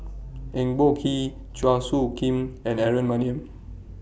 Eng Boh Kee Chua Soo Khim and Aaron Maniam